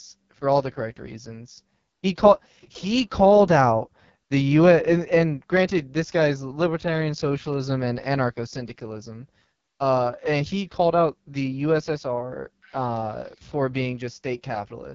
for all the correct reasons. He called he called out the U.S. and, and granted, this guy's libertarian socialism and anarcho syndicalism. Uh, and he called out the USSR uh for being just state capitalist,